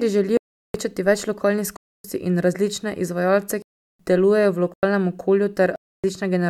želijo povezati več lokalnih skupnosti in različne izvajalce, delujejo v lokalnem okolju ter različne